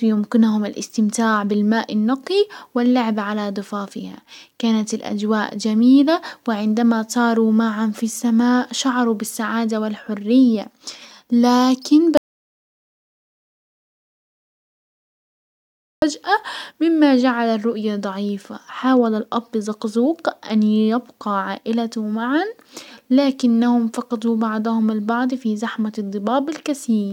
يمكنهم الاستمتاع بالماء النقي واللعب على ضفافها. كانت الاجواء جميلة وعندما ثاروا معا في السماء شعروا بالسعادة والحرية، لكن فجأة مما جعل الرؤية ضعيفة. حاول الاب زقزوق ان يبقى عائلته معا، لكنهم فقدوا بعضهم البعض في زحمة الضباب الكثيف.